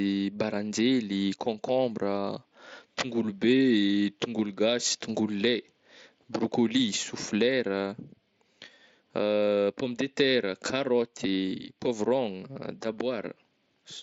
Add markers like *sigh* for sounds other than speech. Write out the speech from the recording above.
baranjely, cocombre, tongolo be, tongolo gasy, tongolo lay, brocoli, soflera *noise* *hesitation* pomme de terre, karoty, poivrôgna, daboara. *noise*